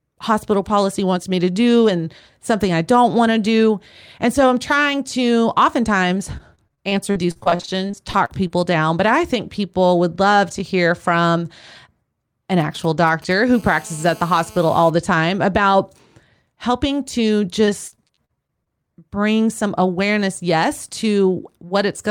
hospital policy wants me to do and something I don't want to do. And so I'm trying to oftentimes answer these questions, talk people down, but I think people would love to hear from an actual doctor who practices at the hospital all the time about helping to just bring some awareness, yes, to what it's going